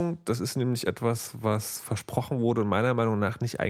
Das ist nämlich etwas, was versprochen wurde und meiner Meinung nach nicht